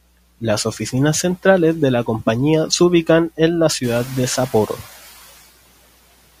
Las oficinas centrales de la compañía se ubican en la ciudad de Sapporo.